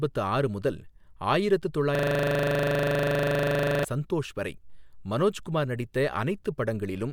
அறுபத்து ஆறு முதல் ஆயிரத்து தொள்ளயிரத்து சந்தோஷ் வரை மனோஜ்குமார் நடித்த அனைத்து படங்களிலும்